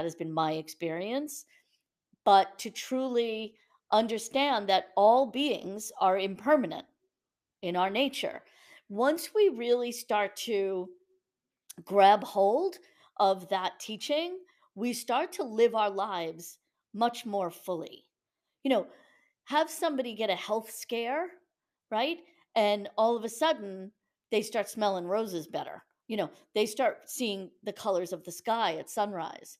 has been my experience. But to truly understand that all beings are impermanent in our nature. Once we really start to grab hold of that teaching, we start to live our lives much more fully. You know, have somebody get a health scare, right? And all of a sudden, they start smelling roses better. You know, they start seeing the colors of the sky at sunrise